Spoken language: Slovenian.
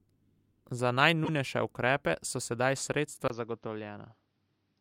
Za najnujnejše ukrepe so sedaj sredstva zagotovljena.